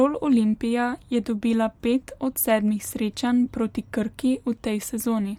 Olimpija je dobila pet od sedmih srečanj proti Krki v tej sezoni.